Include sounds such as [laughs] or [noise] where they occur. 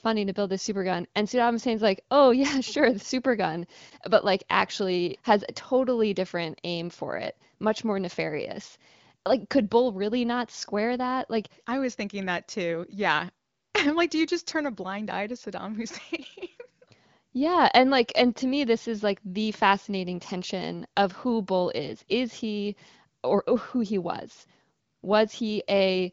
funding to build this super gun." And Saddam Hussein's like, "Oh yeah, [laughs] sure, the super gun," but like actually has a totally different aim for it, much more nefarious. Like, could Bull really not square that? Like, I was thinking that too. Yeah, [laughs] I'm like, do you just turn a blind eye to Saddam Hussein? [laughs] Yeah, and like and to me this is like the fascinating tension of who Bull is. Is he or who he was? Was he a